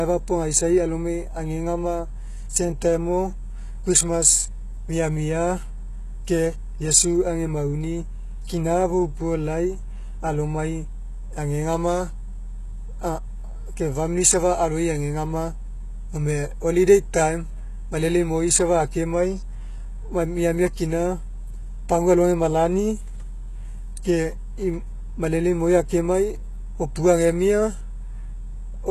emaefa puo agaisai alomai agegama same time mo christmas miamia ke iesu ega mauni kina fou puo lai alomai agegama a ke famili safa aloi agegama gome holiday time malele imoi akemai mai miamia kina alo agemalani ke malele imoi akemai opua agemia